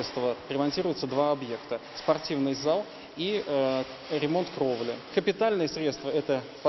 средства ремонтируются два объекта – спортивный зал и э, ремонт кровли. Капитальные средства это